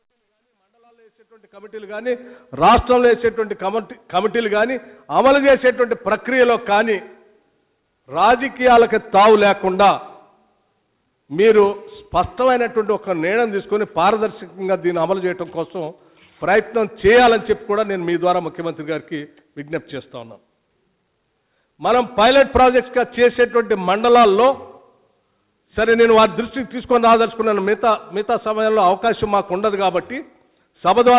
కమిటీలు కానీ మండలాల్లో వేసేటువంటి కమిటీలు కానీ రాష్ట్రంలో వేసేటువంటి కమిటీ కమిటీలు కానీ అమలు చేసేటువంటి ప్రక్రియలో కానీ రాజకీయాలకు తావు లేకుండా మీరు స్పష్టమైనటువంటి ఒక నిర్ణయం తీసుకొని పారదర్శకంగా దీన్ని అమలు చేయడం కోసం ప్రయత్నం చేయాలని చెప్పి కూడా నేను మీ ద్వారా ముఖ్యమంత్రి గారికి విజ్ఞప్తి చేస్తూ ఉన్నాను మనం పైలట్ ప్రాజెక్ట్గా చేసేటువంటి మండలాల్లో సరే నేను వారి దృష్టికి తీసుకొని రాదలుచుకున్నాను మిగతా మిగతా సమయంలో అవకాశం మాకు ఉండదు కాబట్టి సభ ద్వారా